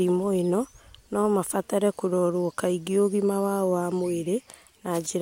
mĩrimũ ĩno no mabatare kũrorwo kaingĩ ũgima wao wa mwĩrĩ na njĩra